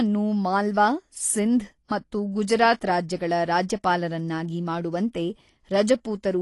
ಮಾಲ್ವಾ, ಸಿಂಧ್ ಮತ್ತು ಗುಜರಾತ್ ರಾಜ್ಯಗಳ ರಾಜ್ಯಪಾಲರನ್ನಾಗಿ ಮಾಡುವಂತೆ ರಜಪೂತರು